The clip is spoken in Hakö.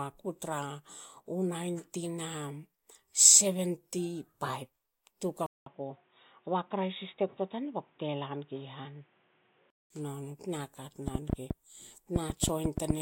waku tra nineteen seventy five tuka waku ba crisis te kto tanna bakte la nigi han. Noni btna kat nan nigi btna join tne